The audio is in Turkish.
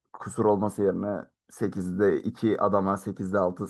kusur olması yerine 8'de 2 adama 8'de 6